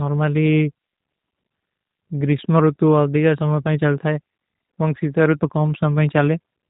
ନର୍ମାଲୀ ଗ୍ରିଶ ମର ଉତୁ ଅଧିଗା ସମଝ ପାନୀ ଚାଲତା ହୈ। ପଂକ୍ଷିତାର ଉତୁ କାମ ସମଝ ପାନୀ ଚାଲେ।